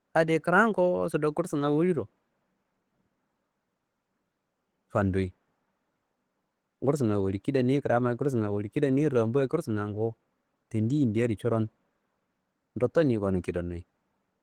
adi- ye kiram koosu do gursunga woliro fanduyi gursunga woli kida niyi kiramma gursunga woli kida niyi rambua ye gursunga nguwu tendi yindi adi coron ndotto niyi gonu kidanuyi?